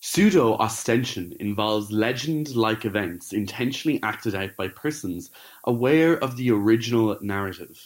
"Pseudo-ostension" involves legend-like events intentionally acted out by persons aware of the original narrative.